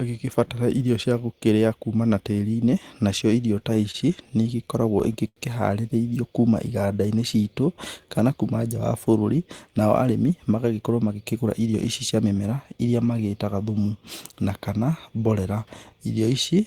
ĩgĩgĩbatara irio cia gũkũrĩa kuma na tĩrinĩ, nacio irio ta ici nĩigĩkoragwo igĩkĩharĩrĩirio kuma iganda-inĩ citũ kana kuma nja wa bũrũri, nao arĩmi magagĩkorwo magĩkĩgũra irio ici cia mĩmera iria magĩtaga thumu na kana mborera. Irio ici